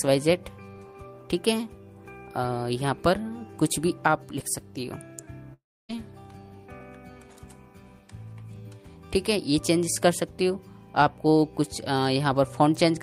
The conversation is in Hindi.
वाई जेड ठीक है यहाँ पर कुछ भी आप लिख सकती हो है ठीक है ये चेंजेस कर सकते हो आपको कुछ यहाँ पर फ़ॉन्ट चेंज